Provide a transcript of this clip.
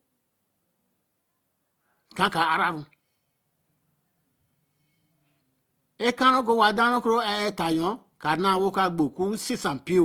ken ka a-ra ru, eken re ke wa da reke re a-a effa yo. ka na wogbo okusesa npio